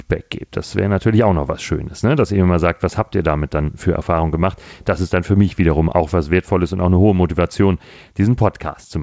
Feedback gebt. Das wäre natürlich auch noch was Schönes, ne? dass ihr mir mal sagt, was habt ihr damit dann für Erfahrungen gemacht. Das ist dann für mich wiederum auch was Wertvolles und auch eine hohe Motivation, diesen Podcast zu